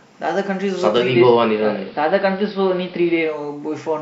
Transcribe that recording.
the other countries also three days ya the other countries also only three day before